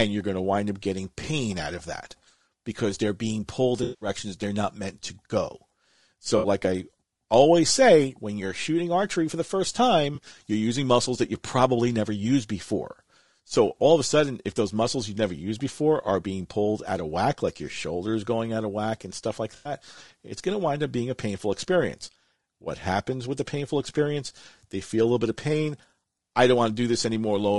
And you're going to wind up getting pain out of that because they're being pulled in directions they're not meant to go. So, like I always say, when you're shooting archery for the first time, you're using muscles that you probably never used before. So all of a sudden, if those muscles you've never used before are being pulled out of whack, like your shoulders going out of whack and stuff like that, it's going to wind up being a painful experience. What happens with the painful experience? They feel a little bit of pain. I don't want to do this anymore. Lower